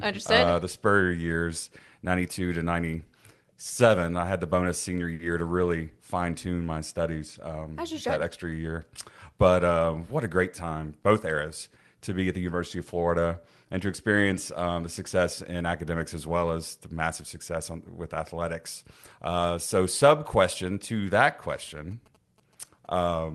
Understood. Uh, the Spurrier years, '92 to '97. I had the bonus senior year to really fine tune my studies. Um, that should. extra year, but uh, what a great time! Both eras to be at the University of Florida and to experience um, the success in academics as well as the massive success on, with athletics. Uh, so, sub question to that question, um,